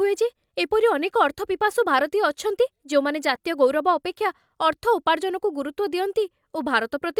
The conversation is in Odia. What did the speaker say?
ହୁଏ ଯେ ଏପରି ଅନେକ ଅର୍ଥପିପାସୁ ଭାରତୀୟ ଅଛନ୍ତି, ଯେଉଁମାନେ ଜାତୀୟ ଗୌରବ ଅପେକ୍ଷା ଅର୍ଥ ଉପାର୍ଜନକୁ ଗୁରୁତ୍ଵ ଦିଅନ୍ତି ଓ ଭାରତ ପ୍ରତି